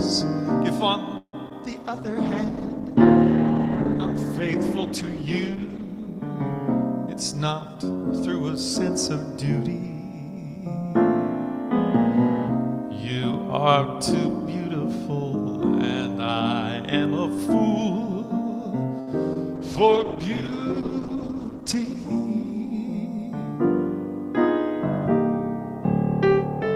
If on the other hand, I'm faithful to you, it's not through a sense of duty. are too beautiful, and I am a fool for beauty.